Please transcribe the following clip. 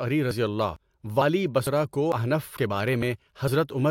اشعریؓ والی بصرہ کو احنف کے بارہ میں حضرت